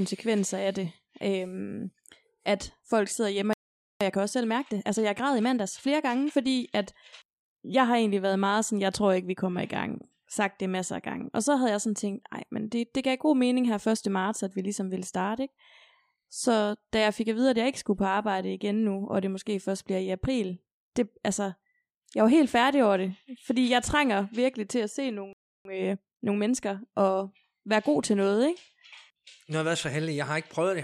konsekvenser af det. Øhm, at folk sidder hjemme, og jeg kan også selv mærke det. Altså, jeg græd i mandags flere gange, fordi at jeg har egentlig været meget sådan, jeg tror ikke, vi kommer i gang. Sagt det masser af gange. Og så havde jeg sådan tænkt, nej, men det, det gav god mening her 1. marts, at vi ligesom ville starte, ikke? Så da jeg fik at vide, at jeg ikke skulle på arbejde igen nu, og det måske først bliver i april, det, altså, jeg var helt færdig over det, fordi jeg trænger virkelig til at se nogle, øh, nogle mennesker og være god til noget, ikke? Nu har jeg været så heldig, jeg har ikke prøvet det